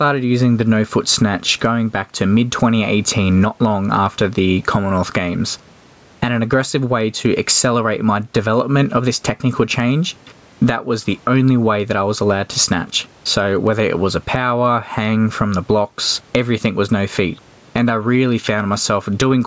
started using the no foot snatch going back to mid 2018, not long after the Commonwealth Games. And an aggressive way to accelerate my development of this technical change, that was the only way that I was allowed to snatch. So, whether it was a power, hang from the blocks, everything was no feet. And I really found myself doing